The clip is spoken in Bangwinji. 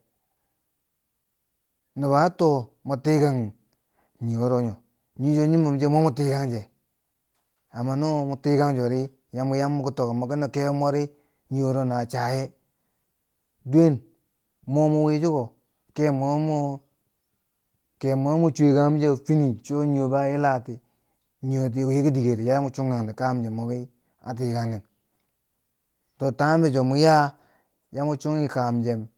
Nobo a too mon tikang nii wuro nin, nii cho nyimom che mo mun tikang che, amma no mo tikang chori ya mo yam moti tokki moki no kebo mori, nii wuro na a chaa ye? Duwen mo mun wi chiko, kemwe wo mo, kemwe wo mo chwyekanghum cheu, fini cho nii w a yilamti ki diker ya mo chung kangti kabuym cheu moki a tikang nen, to timebo chuwo mon yaa, ya mon chunghi kabum chem.